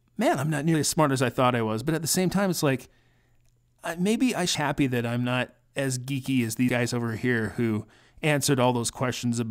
man, I'm not nearly as smart as I thought I was. But at the same time, it's like, maybe I should happy that I'm not as geeky as these guys over here who answered all those questions